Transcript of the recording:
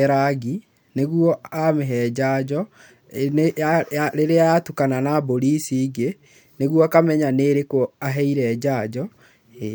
rangi, nĩguo a mĩhe njanjo rĩrĩa ya tukana na mbũri ici ingĩ, nĩguo akamenya nĩ ĩrĩkũ aheire njanjo, ĩĩ.